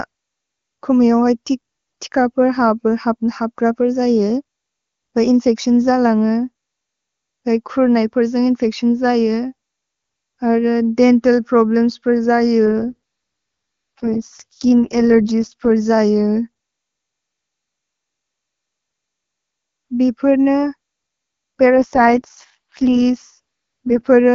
खमिओ है तिक प्र् हप, हप्न हप प्र प्र् जयिर्। इन्फेच्तिओन्स् जलन, क्रोनय् प्र् जनय् इन्फेच्तिओन्स् जयिर्। देन्तल् प्रोब्लेम्स् प्र् जयिर्। स्किन् अल्लेर्गिएस् प्र् जयिर्। भि प्र्न परसितेस्, फ्लेअस् बि प्र्र